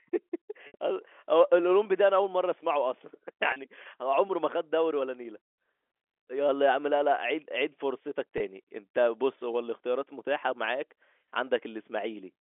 أ- أو- الاولمبي ده انا اول مره اسمعه اصلا يعني هو عمره ما خد دوري ولا نيله يلا يا عم لا لا عيد عيد فرصتك تاني انت بص هو الاختيارات متاحه معاك عندك الاسماعيلي